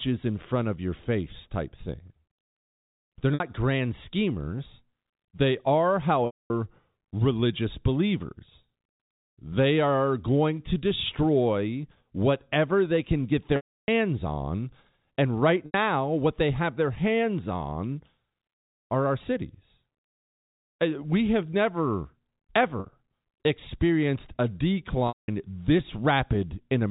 inches in front of your face type thing. They're not grand schemers. They are, however, religious believers. They are going to destroy whatever they can get their hands on. And right now, what they have their hands on are our cities. Uh, we have never, ever experienced a decline this rapid in